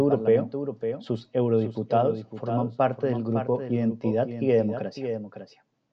Parlamento Europeo, sus eurodiputados forman parte del grupo Identidad y Democracia.